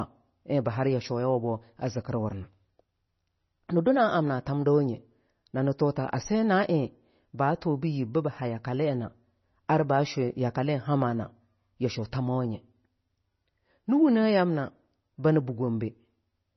eing bii har yashuyawabo zikir a nii du na amna tamdawanye ati thuta a seh na eing bii tubu yibbi baa ha yakalina ar ba shu yakalen hamana, yashu tamawanye. Nii wune amna bani buh gombe